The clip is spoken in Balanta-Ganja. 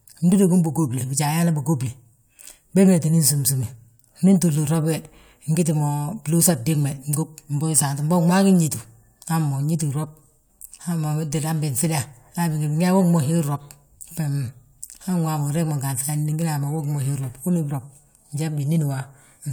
Ndudugin gigóble, bijaa yaana bigóble, be midatini súmsúmé, ndi ntúmli rob we. Ngiti mo bluusa bdiigme, mbo gmaagi nnñitu, hamma wi nñiti grob, wee tinga han binŧida, bigi yaa mo wo ngi gimo hii rob, han waamu ndi nreŋdi mo nga anŧida angi yaa mo wo gí mbo hii rob, wini brob. Njan binnín wo, nga